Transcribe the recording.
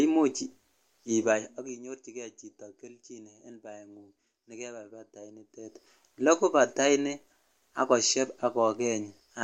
cheimuch ibai ak inyorchikee chito kelchin en baengung nekebai bainitet, lokuu bataini ak kosheb ak kokeny